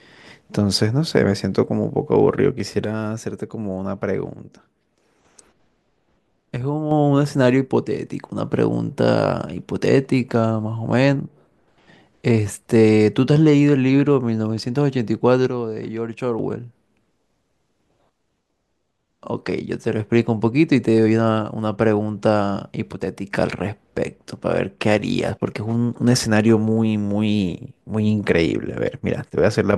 Entonces, no sé, me siento como un poco aburrido. Quisiera hacerte como una pregunta. Es como un escenario hipotético, una pregunta hipotética, más o menos. Este, ¿tú te has leído el libro 1984 de George Orwell? Ok, yo te lo explico un poquito y te doy una, una pregunta hipotética al respecto, para ver qué harías, porque es un, un escenario muy, muy, muy increíble. A ver, mira, te voy a hacer la